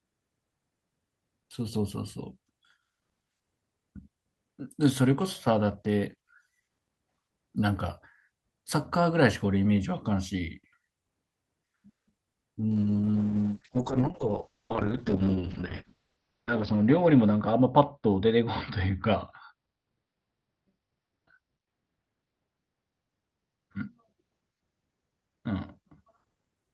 そうそうそうそう。でそれこそさ、だって、なんか、サッカーぐらいしか俺イメージわかんし、うーん、他なんかあるって思うもんね。なんかその料理もなんかあんまパッと出てこんというか、うん、うんあ